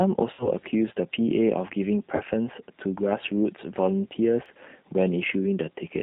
also accused the P A of giving preference to grassroots volunteers when issuing the tickets